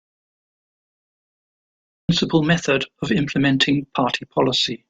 principal method of implementing party policy.